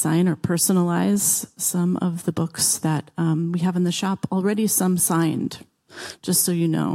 sign or personalize some of the books that um, we have in the shop already, some signed, just so you know.